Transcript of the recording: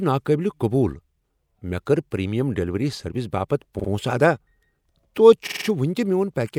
ناقابل قبول۔ مےٚ کٔر پریمیم ڈلیوری سروس باپت پونسہٕ ادا، توتہِ چھُ وُنہِ تہِ میون پیکج